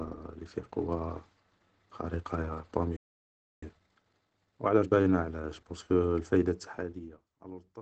عندك فيه قوة خارقة يا با ميو, و علاش؟ باينا علاش بارسكو الفايدة تاعها ليا, الور الطقس